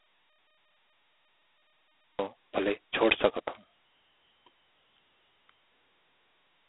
खानु भले छोण सकत हओं।